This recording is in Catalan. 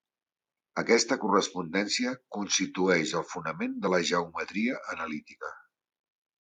Aquesta correspondència constitueix el fonament de la geometria analítica.